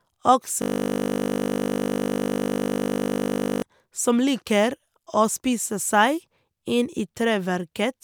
også som liker å spise seg inn i treverket?